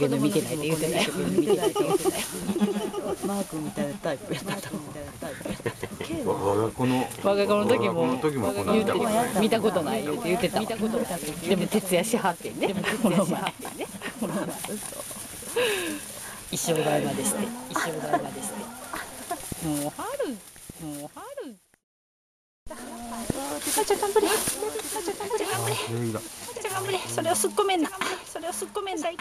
供の時もこんな一生懸命見てないって言ってたよ見てないと マークみたいなタイプやったと思う 我が子の我が子の時もの時もこんな見たことない見たことない言うて言ってたわ濡れた子でも徹夜しはってんねこの前嘘一生涯までして。もう春。母ちゃん頑張れ。母ちゃん頑張れ。母ちゃん頑張れ。それをすっこめんな。